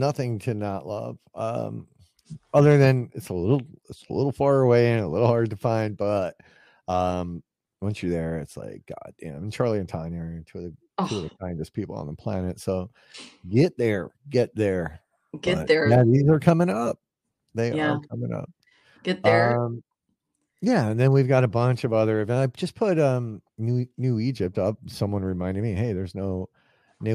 nothing to not love um other than it's a little it's a little far away and a little hard to find but um once you're there it's like god damn charlie and tanya are two of the, oh. two of the kindest people on the planet so get there get there get but there yeah these are coming up they yeah. are coming up get there um, yeah, and then we've got a bunch of other events. I just put um New New Egypt up. Someone reminded me, hey, there's no new